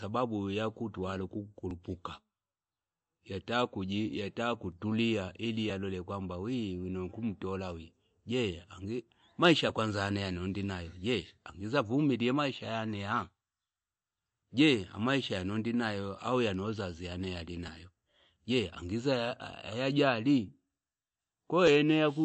sababu ya kutwana kukurupuka yatakutlia ili yalole kwa wi una nkumutora je maisha yane indimanga angizavumieyane ya je maisha indinayo au yana azazi yalinayo angiza ayajali ko yene